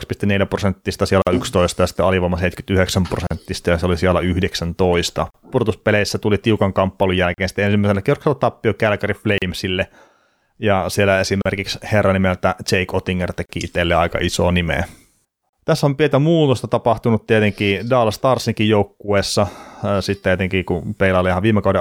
22,4 prosenttista siellä 11 ja sitten alivoima 79 prosenttista ja se oli siellä 19. Purtuspeleissä tuli tiukan kamppailun jälkeen sitten ensimmäisellä kierroksella tappio Calgary Flamesille ja siellä esimerkiksi herra nimeltä Jake Ottinger teki itselle aika iso nimeä. Tässä on pientä muutosta tapahtunut tietenkin Dallas Starsinkin joukkueessa, sitten tietenkin kun peilaili ihan viime kauden